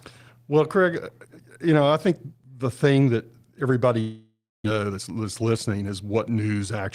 Well, Craig, you know, I think the thing that everybody know that's, that's listening is what news